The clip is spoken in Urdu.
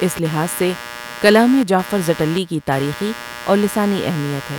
اس لحاظ سے کلامِ جعفر زٹلی کی تاریخی اور لسانی اہمیت ہے ۔